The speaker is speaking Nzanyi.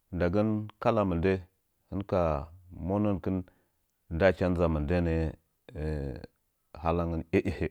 ndagən kala mɨndə hinka monə nkin ndaacha ndza mɨndə nə'ə halangən eh'eh